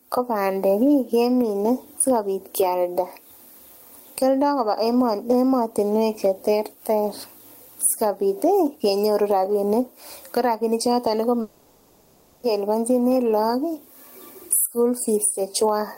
ko bandek ih kemine sikobit kialda, kioldoo koba emotinwek cheterter sikobit ih kenyoru rapinik ko rapinik choton keliponjini look ih school fees chechwak